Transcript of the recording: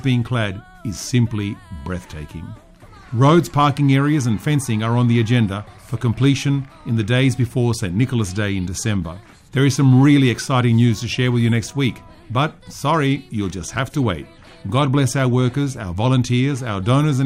being clad is simply breathtaking. Roads, parking areas, and fencing are on the agenda for completion in the days before St. Nicholas Day in December. There is some really exciting news to share with you next week, but sorry, you'll just have to wait. God bless our workers, our volunteers, our donors, and